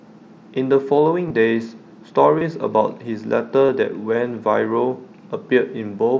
in the following days stories about his letter that went viral appeared in both